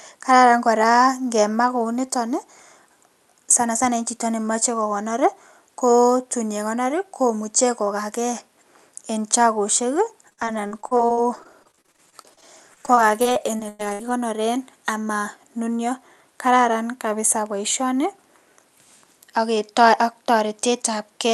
kararan koraa kemaa kounii niton sanasana en chito nemoche kogonor ii ko tun yegonor ii komuche kogagee en chogosiek anan koo kogagee en yegagigonoren amaa nunyoo, kjararan kabiza boisionii ak toret ab kee,